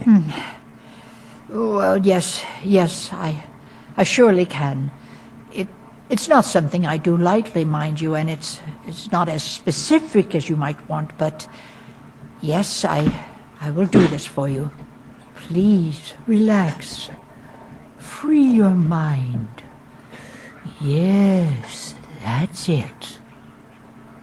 Hmm. Well, yes, yes, I I surely can. It, it's not something I do lightly, mind you, and it's, it's not as specific as you might want, but yes, I, I will do this for you. Please relax. Free your mind. Yes, that's it.